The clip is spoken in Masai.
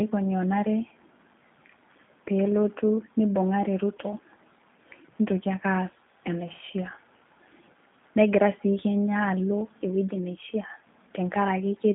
olarikoni onare pelotu nibung'are Ruto nitoki ake aas enaishia negira sii kenya alo ewueji neishia tenkaraki